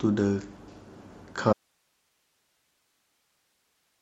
to the carcasses